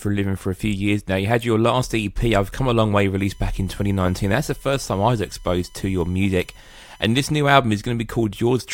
for a living for a few years now. You had your last EP, I've Come a Long Way, released back in 2019. That's the first time I was exposed to your music. And this new album is going to be called Yours